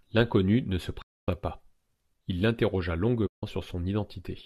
L’inconnu ne se présenta pas. Il l’interrogea longuement sur son identité.